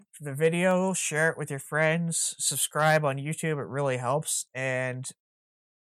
the video, share it with your friends, subscribe on YouTube. It really helps. And